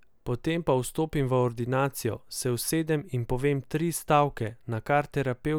potem pa vstopim v ordinacijo, se usedem in povem tri stavke, nakar terapevt